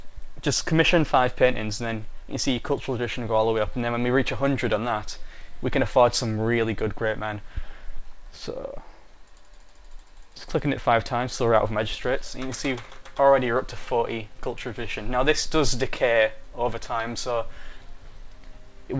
just commission five paintings and then you see cultural tradition go all the way up, and then when we reach 100 on that, we can afford some really good great men. So, just clicking it five times, so we're out of magistrates, and you can see already you're up to 40 cultural tradition. Now this does decay over time, so it